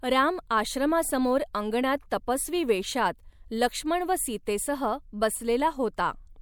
राम आश्रमासमोर अंगणात तपस्वी वेषात लक्ष्मण व सीतेसह बसलेला होता.